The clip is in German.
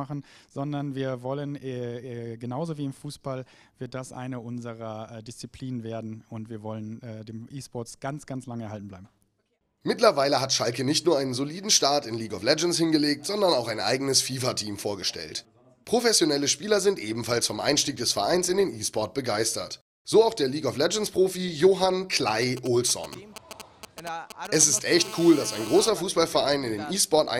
machen, sondern wir wollen, äh, äh, genauso wie im Fußball, wird das eine unserer äh, Disziplinen werden und wir wollen äh, dem E-Sports ganz, ganz lange erhalten bleiben. Mittlerweile hat Schalke nicht nur einen soliden Start in League of Legends hingelegt, sondern auch ein eigenes FIFA-Team vorgestellt. Professionelle Spieler sind ebenfalls vom Einstieg des Vereins in den E-Sport begeistert. So auch der League of Legends-Profi Johann Klei Olsson. Es ist echt cool, dass ein großer Fußballverein in den E-Sport